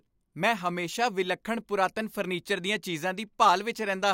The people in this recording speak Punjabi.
ਮੈਂ ਹਮੇਸ਼ਾ ਵਿਲੱਖਣ ਪੁਰਾਤਨ ਫਰਨੀਚਰ ਦੀਆਂ ਚੀਜ਼ਾਂ ਦੀ ਭਾਲ ਵਿੱਚ ਰਹਿੰਦਾ